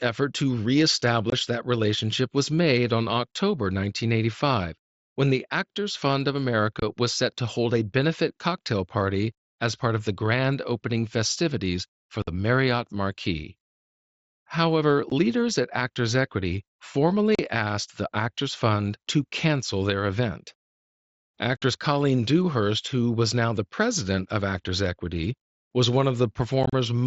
effort to reestablish that relationship was made on October 1985, when the Actors Fund of America was set to hold a benefit cocktail party as part of the grand opening festivities for the Marriott Marquis. However, leaders at Actors Equity formally asked the Actors Fund to cancel their event. Actress Colleen Dewhurst, who was now the president of Actors Equity, was one of the performers